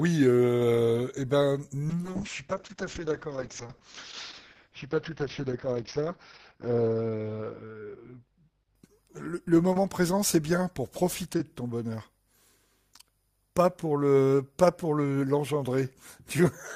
oui, euh, eh ben non, je suis pas tout à fait d'accord avec ça. Je suis pas tout à fait d'accord avec ça. Euh, le, le moment présent, c'est bien pour profiter de ton bonheur, pas pour le, pas pour le l'engendrer. Tu vois,